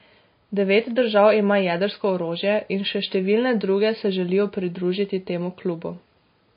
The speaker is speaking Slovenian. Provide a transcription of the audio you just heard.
Devet držav ima jedrsko orožje in še številne druge se želijo pridružiti temu klubu.